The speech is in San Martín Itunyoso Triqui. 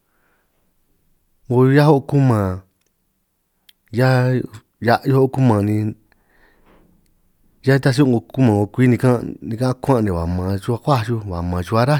'ngo hiaj o' kuman hiaj a'hioj o' kuman ni riñan nitaj si o' 'ngo kuman kwi nikan' nikan akuan' ni ka man xuj akuaj xuj ka' man xuj achrá